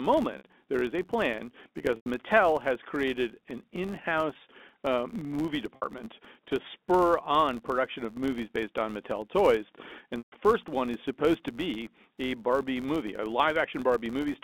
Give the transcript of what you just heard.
moment, there is a plan because Mattel has created an in house uh, movie department to spur on production of movies based on Mattel toys. And first one is supposed to be a Barbie movie, a live action Barbie movie